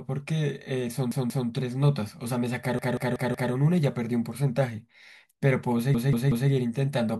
porque eh, son tres notas. O sea, me sacaron una y ya perdí un porcentaje. Pero puedo seguir intentando